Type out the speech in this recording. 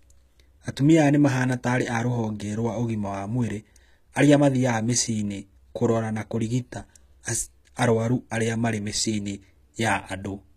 Atumia aya nĩmahana tarĩ a rũhonge rwa ũgima wa mũĩrĩ arĩa mathiaga mĩciĩ-inĩ kũrora, na kũrigita arwaru arĩa marĩ mĩcie-inĩ ya andũ